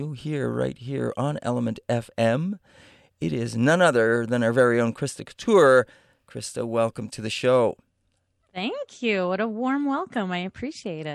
you hear right here on Element FM. It is none other than our very own Christa Couture. Christa, welcome to the show. Thank you. What a warm welcome. I appreciate it.